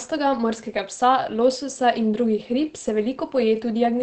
jastoga, morskega psa, lososa in drugih rib se veliko poje tudi